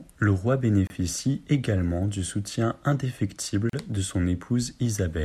le roi bénéficie également du soutien indéfectible de son épouse Isabelle.